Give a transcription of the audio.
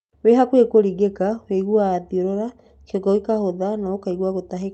Wĩ hakuhĩ kũringĩka ũiguaga thiũrũra, kĩongo gĩkahũtha na kũigua gũtahĩka.